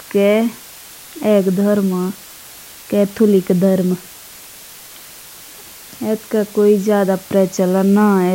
एतके एक धर्म होन केथुलिक धर्म एतका कोई जादा परचलन होन